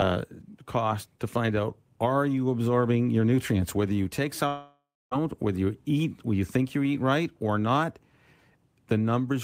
uh, cost to find out are you absorbing your nutrients? Whether you take supplements don't, whether you eat, whether you think you eat right or not, the numbers